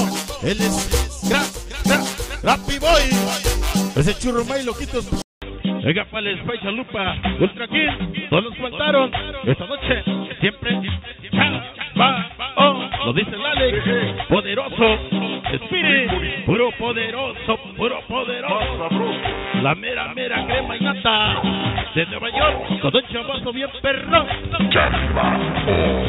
Él es Rap Boy. Ese churro lo loquitos. Venga pa'l Special lupa, Ultra King, todos los faltaron esta noche. Siempre, va, oh, lo dice el Alex, poderoso, Spirit, puro poderoso, puro poderoso. La mera, mera crema y nata de Nueva York, con un chavazo bien perro.